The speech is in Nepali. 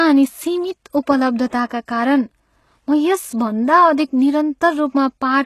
अनि सीमित उपलब्धताका कारण, म यसभन्दा अधिक निरन्तर रूपमा